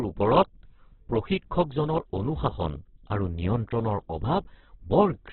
ওপৰত প্ৰশিক্ষকজনৰ অনুশাসন আৰু নিয়ন্ত্ৰণৰ অভাৱ বৰ